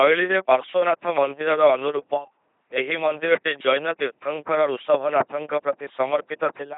ଶୈଳୀରେ ପାର୍ଶ୍ୱନାଥ ମନ୍ଦିରର ଅନୁରୂପ, ଏହି ମନ୍ଦିରଟି ଜୈନ ତୀର୍ଥଙ୍କର ଋଷଭନାଥଙ୍କ ପ୍ରତି ସମର୍ପିତ ଥିଲା